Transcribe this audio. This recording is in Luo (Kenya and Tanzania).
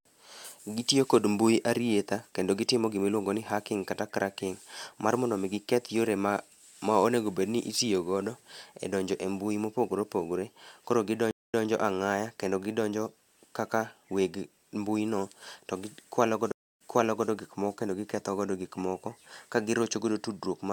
Gitiyo kod mbui arietha kendo gitimo gimiluongo ni hacking kata cracking mar mondo omi giketh yore monego obedni itiyo godo e donjo e mbui mopogore opogore. Koro gindonjo ang'aya, kendo gidonjo kaka weg mbuino, to gikwalo godo gikmoko, kendo giketho godo gikmoko ka girocho godo tudruok